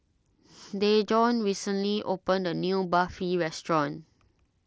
Dejon recently opened a new Barfi restaurant